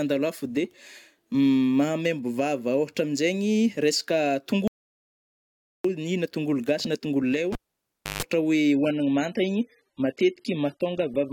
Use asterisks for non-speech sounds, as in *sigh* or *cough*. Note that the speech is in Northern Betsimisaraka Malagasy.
mandalo afo de, *hesitation* maha maimbo vava ôhatra aminjegny resaka tongolo, ny na tongolo gasy na tongolo lay, ôhatra oe hoanigny manta igny matetika mahatonga vava